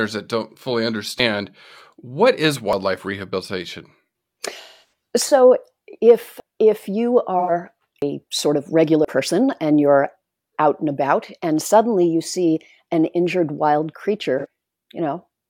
that don't fully understand what is wildlife rehabilitation so if if you are a sort of regular person and you're out and about and suddenly you see an injured wild creature, you know,